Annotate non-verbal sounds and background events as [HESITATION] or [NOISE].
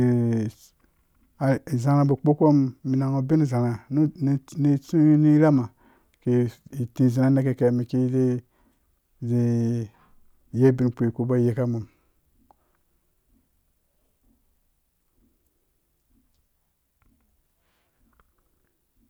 [HESITATION] zarha bu kpɔ mum mi nyangu ubin zarha [HESITATION] nu irhamha iku iti zi anang ki kɛ mi ki zi zii yei bin kpurkpi kuba yaka mum